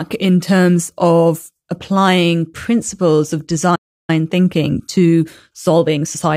in terms of applying principles of design thinking to solving society's